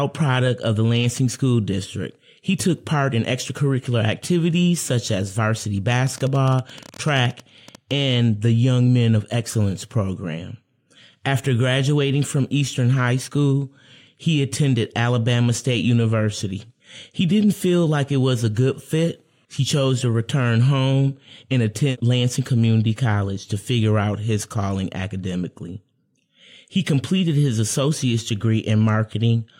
product of the Lansing School District. He took part in extracurricular activities such as varsity basketball, track, and the Young Men of Excellence program. After graduating from Eastern High School, he attended Alabama State University. He didn't feel like it was a good fit. He chose to return home and attend Lansing Community College to figure out his calling academically. He completed his associate's degree in marketing